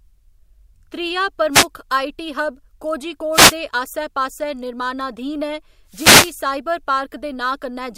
त्रिया प्रमुख IT hub Kozhikode दे आस्सै पास्सै निर्माणाधीन ऐ जिसी साइबरपार्क दे नांऽ कन्नै